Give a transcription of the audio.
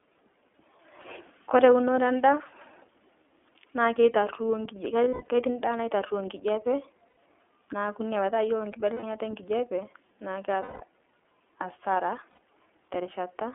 Kore unore endaa, naa keitaruo nkije keti ketii ndaa naitaruo nkijepe, naaku inia petaa yuolo kibelekenyetaa enkijape naa keata asara terishata